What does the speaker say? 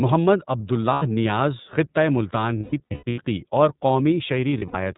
محمد Abdullah Niaz خطۂ ملتان کی تحقیقی اور قومی شعری روایت